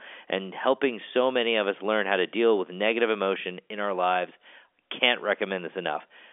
and helping so many of us learn how to deal with negative emotion in our lives. Can't recommend this enough.